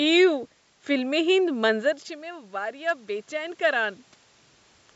ایو! فلمہ ہٕنٛدۍ منظر چھ مےٚ واریاہ بے چین كران۔